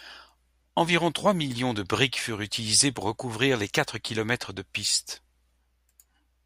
Environ trois millions de briques furent utilisées pour recouvrir les quatre kilomètres de piste.